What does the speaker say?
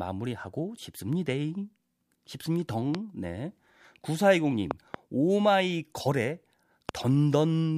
마무리하고 싶습니다. 싶습니덩. 네. 9420님, 오마이 거래 던던